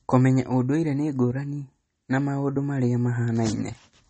Kũmenya atĩ ũndũire nĩ ngũrani na maũndũ marĩa mahaanaine.